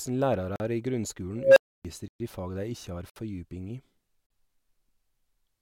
lærarar i grunnskulen underviser i fag dei ikkje har fordjuping i.